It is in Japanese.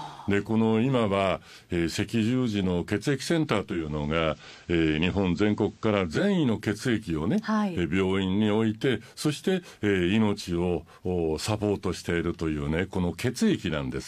でこの今は、えー、赤十字の血液センターというのが、えー、日本全国から善意の血液をね、はい、え病院に置いてそして、えー、命をサポートしているというねこの血液なんです